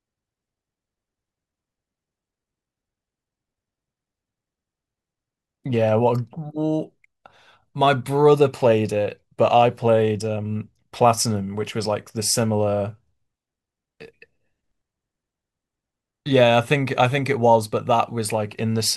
yeah. What, what my brother played it, but I played um Platinum, which was like the similar. Yeah, I think I think it was, but that was like in the